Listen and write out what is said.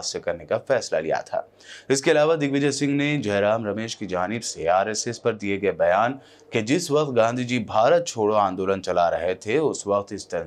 से करने का फैसला लिया था इसके अलावा दिग्विजय सिंह ने जयराम रमेश की जानब से आर पर दिए गए बयान कि जिस वक्त गांधी जी भारत छोड़ो आंदोलन चला रहे थे उस वक्त इस